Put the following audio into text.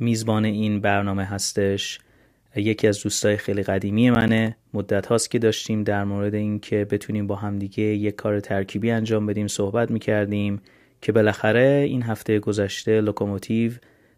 میزبان این برنامه هستش یکی از دوستای خیلی قدیمی منه مدت هاست که داشتیم در مورد اینکه بتونیم با همدیگه یک کار ترکیبی انجام بدیم صحبت میکردیم که بالاخره این هفته گذشته لوکوموتیو